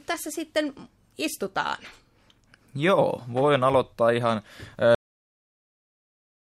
tässä sitten istutaan. Joo, voin aloittaa ihan